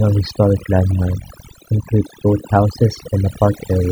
historic landmark includes both houses and a park area.